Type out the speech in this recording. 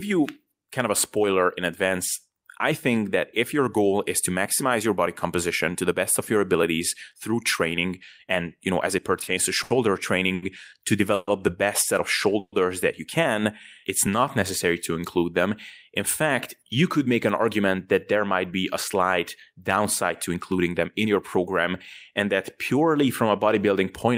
you kind of a spoiler in advance, I think that if your goal is to maximize your body composition to the best of your abilities through training and, you know, as it pertains to shoulder training, to develop the best set of shoulders that you can, it's not necessary to include them. In fact, you could make an argument that there might be a slight downside to including them in your program and that purely from a bodybuilding point